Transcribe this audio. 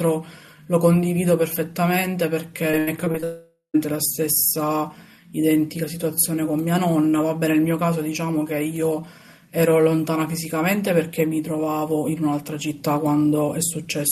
lo condivido perfettamente perché mi è capitata la stessa identica situazione con mia nonna. Vabbè, nel mio caso diciamo che io ero lontana fisicamente perché mi trovavo in un'altra città quando è successo